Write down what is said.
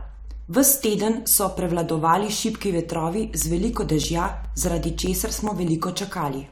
"Ves teden so prevladovali šibki vetrovi z veliko dežja, zaradi česar smo veliko čakali.